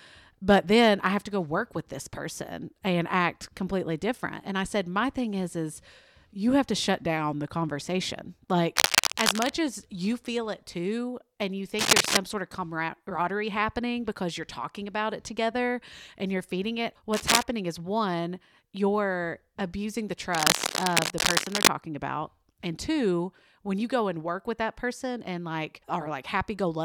But then I have to go work with this person and act completely different. And I said, my thing is, is you have to shut down the conversation. Like, as much as you feel it too, and you think there's some sort of camaraderie happening because you're talking about it together and you're feeding it, what's happening is one, you're abusing the trust of the person they're talking about and two, when you go and work with that person and like are like happy go